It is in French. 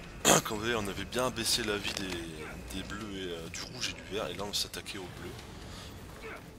vous on avait bien baissé la vie des, bleus, et, euh, du rouge et du vert, et là on s'attaquait au bleu.